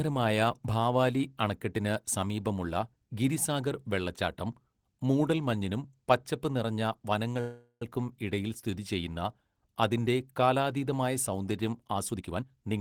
മനോഹരമായ ഭാവാലി അണക്കെട്ടിന് സമീപമുള്ള ഗിരിസാഗർ വെള്ളച്ചാട്ടം മൂടൽമഞ്ഞിനും പച്ചപ്പ് നിറഞ്ഞ വനങ്ങൾക്കും ഇടയിൽ സ്ഥിതിചെയ്യുന്ന അതിൻ്റെ കാലാതീതമായ സൗന്ദര്യം ആസ്വദിക്കുവാൻ